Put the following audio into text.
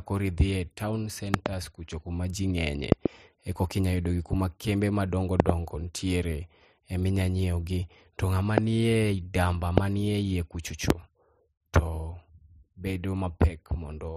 koro idhi e town centres kucho kuma ji ng'enyie eka inyalo yudo gi kuma kembe madongo dongo nitiere ema inyalo nyiewo gi. To ng'ama nie i damba, manie iye kucho cho, to bedo mapek mondo